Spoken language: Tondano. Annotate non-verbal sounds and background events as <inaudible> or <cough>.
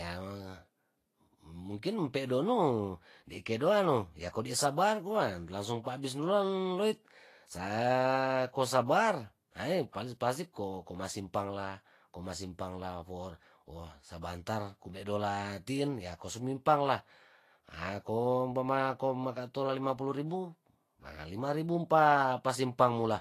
Nea mungkin empe' donung di' kodeanung ya kodi'a sabar kumaan langsung pa' bis nurulang luit, saa ko sabar aee pas pasti ko komasimpang la, komasimpang la for ohhh sabantar kube' dola tin ya kusumempang lah <hesitation> umpama ko makatola lima puluh ribu, ma lima ribu mpa pasimpang mula